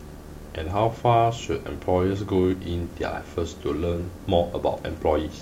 and how far should employers go in their efforts to learn more about employees